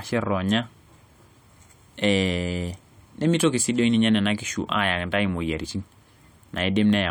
masher loonya nemetoki naa ninche nena kishu ayaki ntae moyiaritin naidim neyau